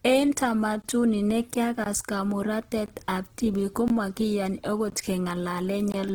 Eng tamaduni ne yaakse kamuratanet ab tibik komagiyani angot ke ng'alalee